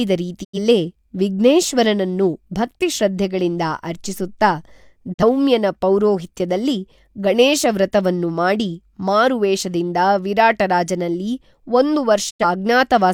ರೀತಿಯಲ್ಲೇ ವಿಘ್ನೇಶ್ವರನನ್ನು ಭಕ್ತಿಶ್ರದ್ಧೆಗಳಿಂದ ಅರ್ಚಿಸುತ್ತಾ ಧೌಮ್ಯನ ಪೌರೋಹಿತ್ಯದಲ್ಲಿ ಗಣೇಶ ವ್ರತವನ್ನು ಮಾಡಿ ಮಾರುವೇಷದಿಂದ ವಿರಾಟರಾಜನಲ್ಲಿ ಒಂದು ವರ್ಷ ಅಜ್ಞಾತವಾಸವನ್ನು